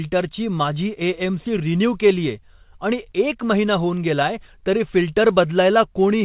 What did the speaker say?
फिल्टरची माझी A. M. C. Renew केलीये, आणि एक महिना होऊन गेलाय तरी फिल्टर बदलायला कोणीही